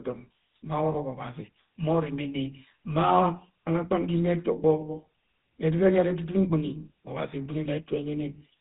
ẹdõdọnọ ma ọrọbọ o̱bazi ma ọrimini mạ kpanakpan ga imi etọgbọ, edudu ejara eduedu yẹ ngini, ọbazi